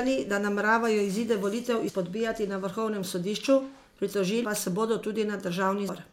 da nameravajo izide volitev izpodbijati na vrhovnem sodišču, pritožili pa se bodo tudi na državni zbor.